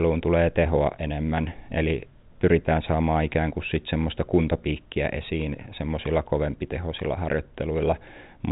tulee tehoa enemmän, eli pyritään saamaan ikään kuin sitten semmoista kuntapiikkiä esiin semmoisilla kovempi tehoisilla harjoitteluilla,